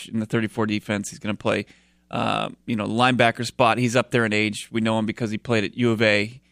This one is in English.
in the 34 defense. He's going to play, uh, you know, linebacker spot. He's up there in age. We know him because he played at U of A.